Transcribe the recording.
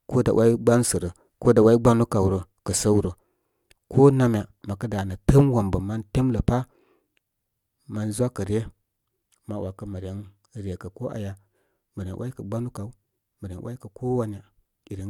ko dá 'way gbansərə, ko dá ‘way gbanu kaw rə kə səw rə. Ko namya mə kə danə təəm wombəm mantemlə pá, man zwa kə ryə, ma ‘wakə mə ren rekə ko aya mə ren ‘wakə gbanu kaw, mə ren ‘wakə ko wanya iren